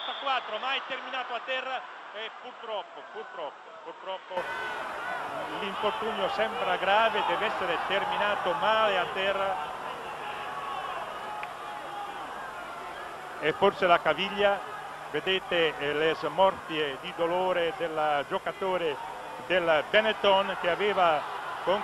84 mai terminato a terra e purtroppo, purtroppo, purtroppo l'infortunio sembra grave, deve essere terminato male a terra e forse la caviglia, vedete eh, le smorfie di dolore del giocatore del Benetton che aveva